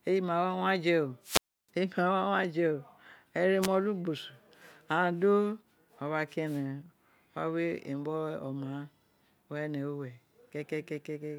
eyi ma wa wu wa je o ere ma olugbosu aghon do wawe a kin ene que emi biri oma ghan wawe iwi uwere ke